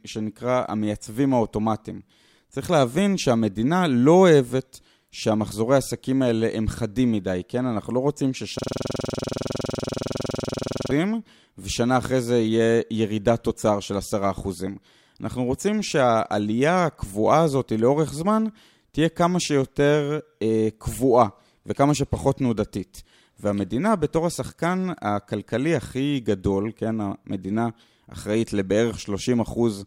שנקרא המייצבים האוטומטיים. צריך להבין שהמדינה לא אוהבת שהמחזורי העסקים האלה הם חדים מדי, כן? אנחנו לא רוצים ששנה ושנה אחרי זה יהיה ירידת תוצר של 10%. אנחנו רוצים שהעלייה הקבועה הזאת לאורך זמן תהיה כמה שיותר אה, קבועה וכמה שפחות תנודתית. והמדינה, בתור השחקן הכלכלי הכי גדול, כן, המדינה אחראית לבערך 30%